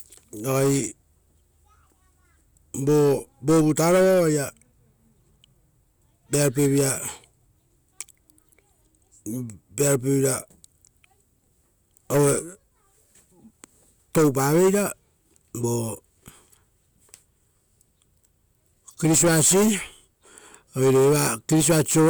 ragai vovutaroavao oaia vearopievira toupaveira vo iva opesiaro, oire evo vuta